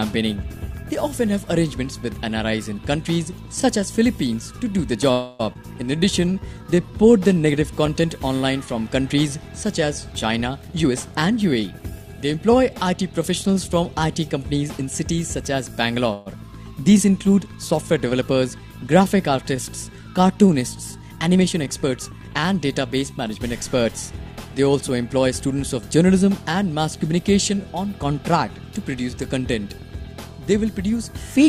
campaigning. They often have arrangements with NRIs in countries such as Philippines to do the job. In addition, they port the negative content online from countries such as China, US and UAE. They employ IT professionals from IT companies in cities such as Bangalore. These include software developers, graphic artists, cartoonists, animation experts, and database management experts. They also employ students of journalism and mass communication on contract to produce the content. They will produce fake